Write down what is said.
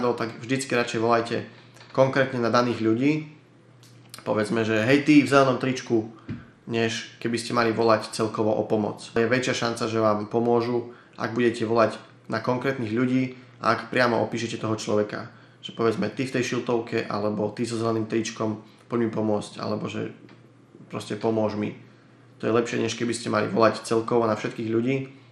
tak vždycky radšej volajte konkrétne na daných ľudí. Povedzme, že hej ty v zelenom tričku, než keby ste mali volať celkovo o pomoc. Je väčšia šanca, že vám pomôžu, ak budete volať na konkrétnych ľudí, ak priamo opíšete toho človeka. Že povedzme, ty v tej šiltovke, alebo ty so zeleným tričkom, poď mi pomôcť, alebo že proste pomôž mi. To je lepšie, než keby ste mali volať celkovo na všetkých ľudí,